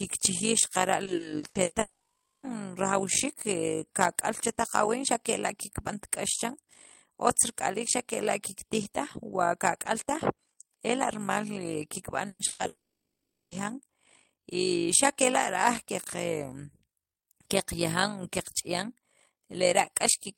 Kikchijij xaqara' l chetaq chan rajawxiik he kak'al chetaq aween, xa' kela' kikb'ant k'ax chan, otz rik'aliik xa' kela' kiktij taj, wa kak'al taj ela' rimal he kikb'an xaqara' kiktijan y xa' kela' ra'aj qaqe, qaqeya'jan, qeqch'ayan, lera' k'ax